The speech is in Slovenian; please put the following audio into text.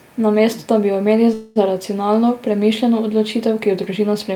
Namesto da bi jo imeli za racionalno, premišljeno odločitev, ki jo družina